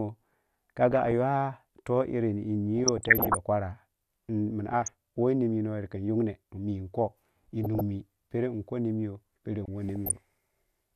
aga ayo toh ijiryi yiiwa tariyi ba kwara min a' woo yi nem wu noyir in yungne mi nko yi nunmi pero yin ko nemiyo pero nwoo nemiyo.